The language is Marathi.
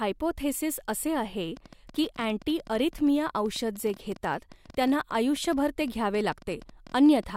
हायपोथेसिस असे आहे की अँटी अऱ्हिथमिया औषध जे घेतात त्यांना आयुष्यभर ते घ्यावे लागते अन्यथा